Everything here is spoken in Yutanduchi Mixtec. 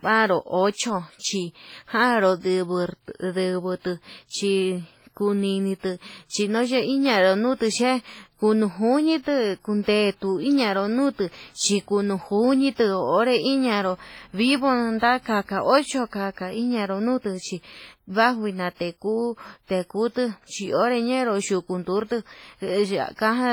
vanru ocho chí njanru ndingor ndu ndibutu chí, kuninitu chinoch hi ñanruu no'o tu xhe kuño'o ngunite kundetu iñanru nutuu chiko ñojunitu onré iñanru vivi nandaka ocho kaka iñanro ndutuu chí vaguu nate kuu, tekutu xhionre ñienru bajun ndutu eya'a kaja